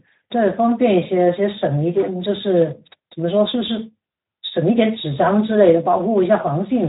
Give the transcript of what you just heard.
对方便一些，先省一点，就是怎么说，是不是省一点纸张之类的，保护一下环境